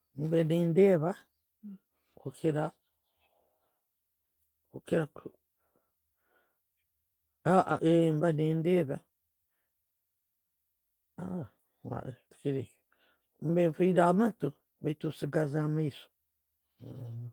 ﻿Mbaire nendebba kukiira, kukiiraKU ee mbe nendeba mbe nfiire amaatu baitu nsigaize amaiso